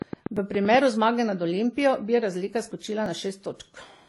V primeru zmage nad Olimpijo, bi razlika skočila na šest točk.